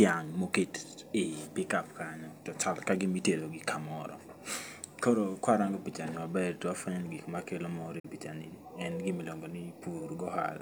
tiang' moket e pick up kanyo, to chal ka gimitero kamoro. Koro kwarango pichani maber to wafwenyo ni gik makelo mor e pichani en gimiluongo ni pur gohala,